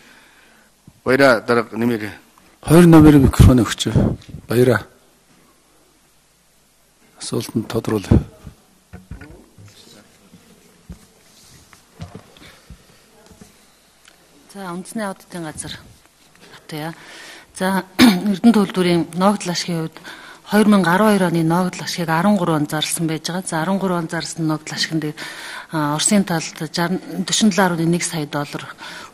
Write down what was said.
баяра дарга нэмээрэй. 20 номер микрофон өгчөө. Баяра. Асуултанд тодруул. За үндэсний аудитын газар зохицуулалттай. За Эрдэнэ төлөвлөрийн ногдол ашигын хувьд 2012 оны ногдол ашгийг 13 он зарласан байж байгаа. За 13 он зарласан ногдол ашигын дээр Оросын талд 47.1 сая доллар